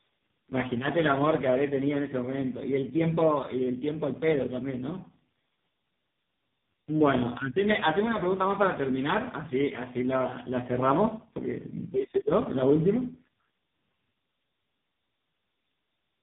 Imagínate el amor que habré tenido en ese momento y el tiempo y el tiempo al pedo también, ¿no? Bueno, haceme, haceme una pregunta más para terminar, así, así la, la cerramos, porque te hice yo, la última.